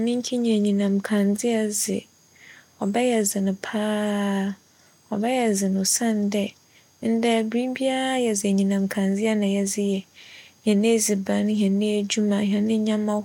mennkenya enyinam kandzea dze, ͻbɛyɛ dzen paa, ͻbɛyɛ dzen osiandɛ ndɛ biribiara yɛdze enyinam kandzea na yɛdze yɛ. Hɛn edziban, hɛn edwuma, hɛn ndzɛmba